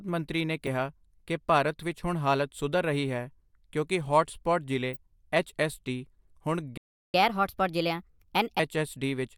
ਮੰਤਰੀ ਨੇ ਕਿਹਾ ਕੀ ਭਾਰਤ ਵਿੱਚ ਹੁਣ ਹਾਲਤ ਸੁਧਰ ਰਹੀ ਹੈ ਕਿਉਂਕਿ ਹੌਟ ਸਪੌਟ ਜ਼ਿਲ੍ਹੇ ਐੱਚਐੱਸਡੀ ਹੁਣ ਗ਼ੈਰ ਹੌਟ ਸਪੌਟ ਜ਼ਿਲ੍ਹਿਆਂ ਐੱਨਐੱਚਐੱਸਡੀ ਵਿੱਚ